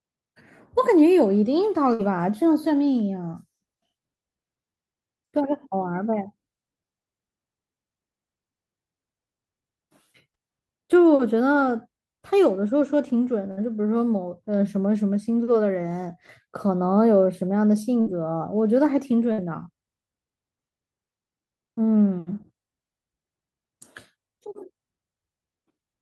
我感觉有一定道理吧，就像算命一样，对，好玩儿呗。就是我觉得他有的时候说挺准的，就比如说某呃什么什么星座的人可能有什么样的性格，我觉得还挺准的。嗯，